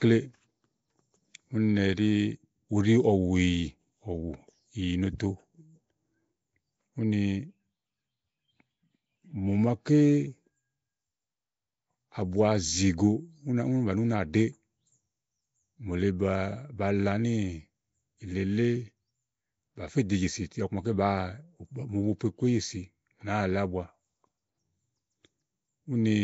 úni ɛɖí uɖí ɔ̀wùìyì ɔ̀wù ìyì no to, úni úni mò màaké ábua zì go, úni bàni únàɖèé, mòole ba ba la níì lelé bà fé de jèsì ɔku maké bàáa bo fo po iku éyè si, bàáa le ábua úni